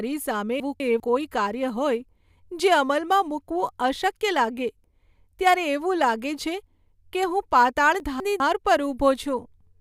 સામે એવું કોઈ કાર્ય હોય જે અમલમાં મૂકવું અશક્ય લાગે ત્યારે એવું લાગે છે કે હું પાતાળની ધાર પર ઊભો છું.